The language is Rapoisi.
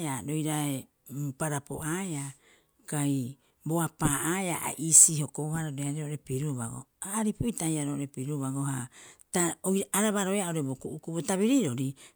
roirae uu parapo'aeea kai boa pa'a'aeea a iisii hokobohara roiraarei roo'ore pirubago. Ha aripu'ita haia roo'ore pirubago ha ta oi arabaroea oo'ore bo ku'uku'u. Bo tabirirori